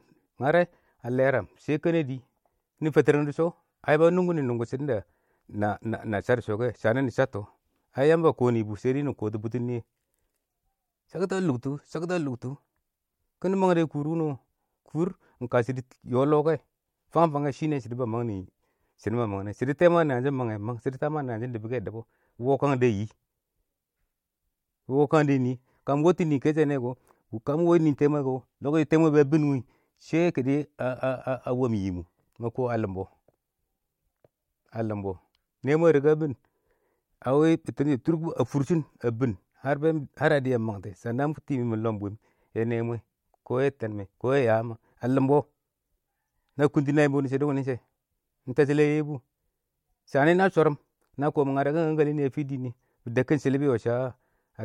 ngarɛ, a lɛram shɛ kɛnɛdɪ, kɪnɪ fɪtɪrang dɪ shɔ aɪ ba nungi nungɔ shɪdɔn da na shab dɪ shɔ kɛ, sha nɪ nɪ shabtɔ. Ai Yamba a kɔ nɪ bʊ shɛ dɛ nɪ kɔ tɔ bʊtʊn nɪyɛ, shakta lʊktʊ,,shakta lʊktʊ, kɪnɪ mangdɛ kʊʊr wʊnɪ wɔ, kʊʊr ɪng ka shɪdɔ yɔ lɔ kɛ, fang fangɛ shɪ nɛ shɪdɔ ba mang dɛ, shɪdɔ tɛmwɛ a naan shɪ dɔ bɔ kɛ, dɔ bɔ, shɪdɔ a naan shɪn mangɛ, mang. wɔkkɪkan dɛ nɪɪ, ka bɪ wɔkkɪkangtʊ kɔ, kaa mɪ wɔb niin tɛmwɛ kɔ, tɛmwɛɛ a bɪn nɪb, shɛ kɪdɪ a ⱳɔb nɪ mʊ. ma kɔ a da bɔ, a lɪmbɔ, nɛmwɛ a rɪka a bɪn,a wɪ bɛttɛrɛ tʊʊr kʊb a fʊrshɪn,ba bɪn, ngar dɪya ɪng tɪm mangtɪn, shana mɪ tɪ mɪ lɔm bwɪɪm yɛ tɛmwɛ, Yɛ tɛnmɛ, kɔ yɛ yayɪ ma, lɪmbɔ. na kuNtɪn na yɪmbɔ wʊnɪ shashɪm bɪnɪ. ɪng tɛshɔ lɛ Yebu, shanɪ na shɔrʊm na kɔmɪn ngadakɪn dʊr nɪye fɪ dɪɪn,nɪ dəbkin shɪlɪ nɪ yɔ shɪ